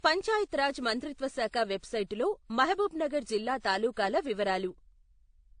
పంచాయత్ రాజ్ మంత్రిత్వ శాఖ వెబ్సైటులో మహబూబ్ నగర్ జిల్లా తాలూకాల వివరాలు.